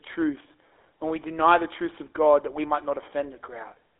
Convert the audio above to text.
truth when we deny the truths of God that we might not offend the crowd.